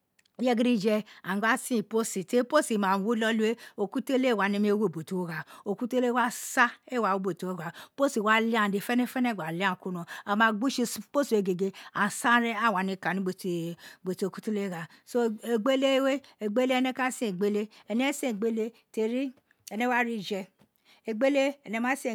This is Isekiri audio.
Irefe gidife aghanwino gba sen iposi ten iposi ma wi iloli we ekutele ee wa nemi wo ubo ti won gha e ekutele wa sa ee wa wo ubo ti wo gho posi wa le aghan dede fenefene gba le agha kun inoron, a ua gbo utse posi we gege aghan sa ren aghan éè wa nemi kani ubo ti ekutele gha so egbele we ene ka sen egbele ene sen egbele ten ene wa ri je egbele ene ma sen